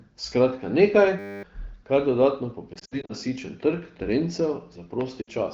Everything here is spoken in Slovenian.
Skratka nekaj, kar dodatno popestri nasičen trg terencev za prosti čas.